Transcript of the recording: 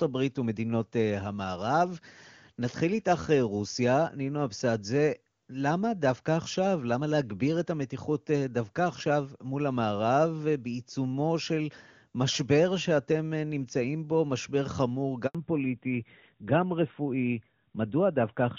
הברית ומדינות המערב. נתחיל איתך אה, רוסיה, נינו אבסדזה, למה דווקא עכשיו? למה להגביר את המתיחות אה, דווקא עכשיו מול המערב, אה, בעיצומו של משבר שאתם נמצאים בו, משבר חמור, גם פוליטי, גם רפואי, מדוע דווקא